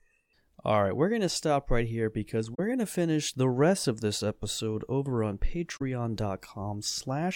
All right, we're going to stop right here because we're going to finish the rest of this episode over on patreon.com slash